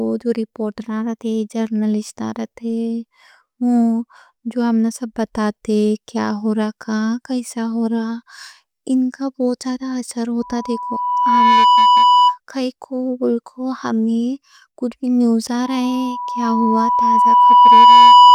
جرنلسٹ، جو رپورٹ کر رہے، جو ہمنا سب کو بتاتے کہ کیا ہو رہا، کیسا ہو رہا، اِن کا بہت زیادہ اثر ہوتا دیکھو۔ آں لوگاں پو، کیسے انہیں کچھ نیوز آ رہے، کیا ہوا، تازہ خبریں رہتی،